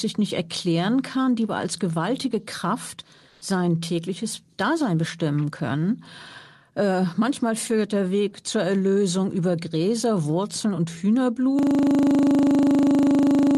sich nicht erklären kann, die aber als gewaltige Kraft sein tägliches Dasein bestimmen können. Äh, manchmal führt der Weg zur Erlösung über Gräser, Wurzeln und Hühnerblut